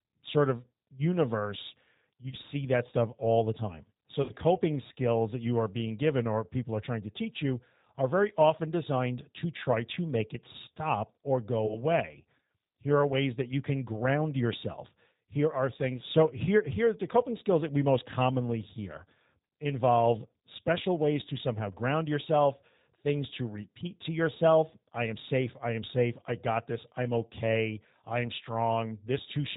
sort of universe, you see that stuff all the time. So coping skills that you are being given or people are trying to teach you are very often designed to try to make it stop or go away. Here are ways that you can ground yourself. Here are things. So here here the coping skills that we most commonly hear involve special ways to somehow ground yourself, things to repeat to yourself. I am safe. I am safe. I got this. I'm okay. I am strong. This too shall